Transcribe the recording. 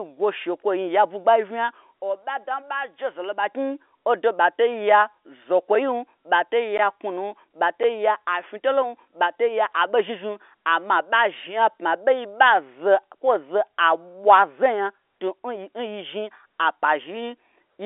yigwo shekwoyi n yia bwugbai vnya oɓada n ɓa jezelo ɓaknyii odo ɓatei ya zokwoyim ɓatei ya knwunum ɓatei ya afnyitolon ɓatei ya aɓozhnizhnim amma ɓa zhni apma nɓei kwoze aɓwaze nya tu n yi n yizhni apa zhiyi nyi yi